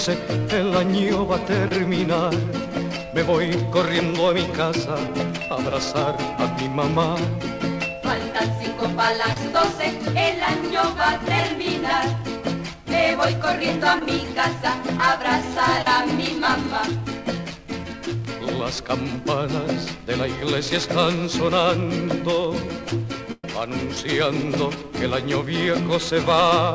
el año va a terminar. Me voy corriendo a mi casa a abrazar a mi mamá. Faltan cinco para las doce, el año va a terminar. Me voy corriendo a mi casa a abrazar a mi mamá. Las campanas de la iglesia están sonando anunciando que el año viejo se va.